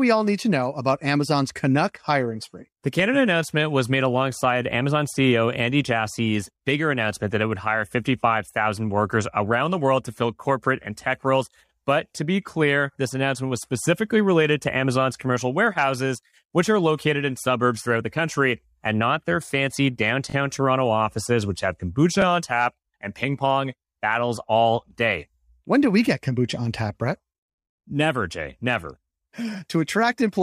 we all need to know about Amazon's Canuck hiring spree? The Canada announcement was made alongside Amazon CEO Andy Jassy's bigger announcement that it would hire 55,000 workers around the world to fill corporate and tech roles. But to be clear, this announcement was specifically related to Amazon's commercial warehouses, which are located in suburbs throughout the country and not their fancy downtown Toronto offices, which have kombucha on tap and ping pong battles all day. When do we get kombucha on tap, Brett? Never, Jay. Never. To attract